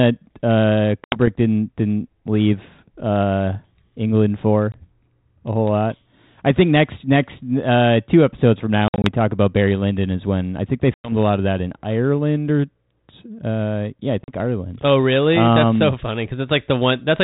that uh, Kubrick didn't didn't leave uh, England for a whole lot. I think next next uh, two episodes from now, when we talk about Barry Lyndon, is when I think they filmed a lot of that in Ireland or. Uh, yeah, I think Ireland. Oh, really? Um, that's so um, funny because it's like the one. That's like